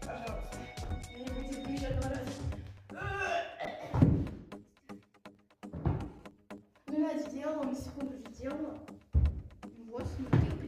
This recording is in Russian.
Пожалуйста. Я не буду ближе одного раза. Ну я сделала, на секунду сделала. Вот, никаких